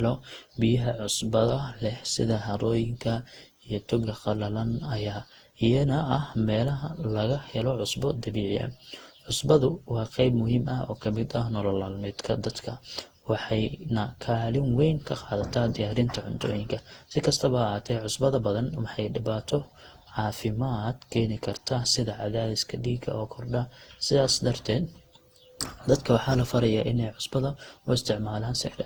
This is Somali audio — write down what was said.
helo biyaha cusbada leh sida harooyinka iyo togagga qalalan ayaa iyana ah meelaha laga helo cusbo dabiici ah. Cusbadu waa qayb muhiim ah oo ka mid ah nolol maalmeedka dadka, waxayna kaalin weyn ka qaadataa diyaarinta cuntooyinka. Si kastaba ha ahaatee, cusbada badan waxay dhibaato caafimaad keeni kartaa sida cadaadiska dhiigga oo kordha, sidaas darteed dadka waxaa la farayaa in ay cusbada u isticmaalaan si